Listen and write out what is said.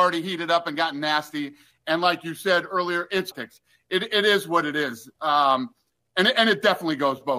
already heated up and gotten nasty. And like you said earlier, it's politics. It, it is what it is. Um, and, and it definitely goes both